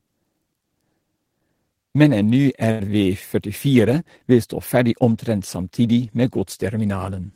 Men en ny RV 44 vil stå ferdig omtrent samtidig med godsterminalen.